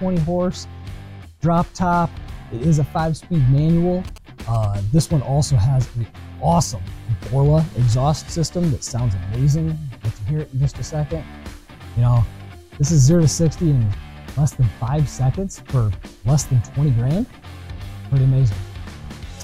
horse, drop top, it is a five-speed manual. Uh, this one also has an awesome Borla exhaust system that sounds amazing. Let you hear it in just a second. You know, this is zero to 60 in less than five seconds for less than 20 grand. Pretty amazing.